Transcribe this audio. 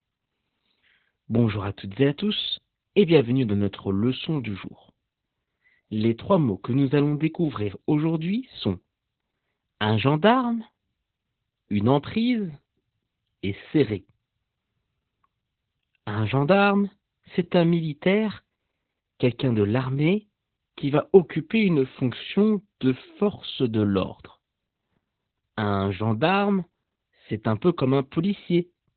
Bonjour à toutes et à tous et bienvenue dans notre leçon du jour. Les trois mots que nous allons découvrir aujourd'hui sont un gendarme, une emprise et serré. Un gendarme, c'est un militaire, quelqu'un de l'armée, qui va occuper une fonction de force de l'ordre. Un gendarme, c'est un peu comme un policier,